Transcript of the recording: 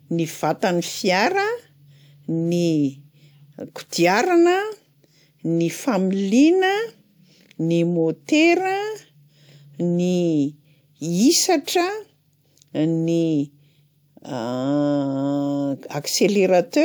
ny vatan'ny fiara, ny kodiarana, ny familiana, ny môtera, ny hisatra, ny accélérateur